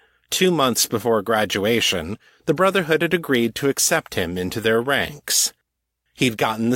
two months before graduation, the Brotherhood had agreed to accept him into their ranks. He'd gotten the